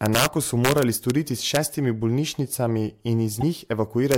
Enako so morali storiti s šestimi bolnišnicami in iz njih evakuirati